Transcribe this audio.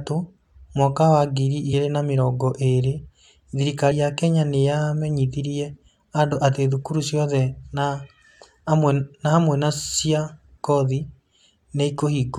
mwaka wa ngiri igĩrĩ na mĩrongo ĩĩrĩ, Thirikari ya Kenya nĩ yamenyithirie andũ atĩ thukuru ciothe na amwe na cia koci nĩ ikũhingwo.